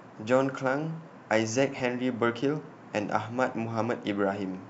John Clang Isaac Henry Burkill and Ahmad Mohamed Ibrahim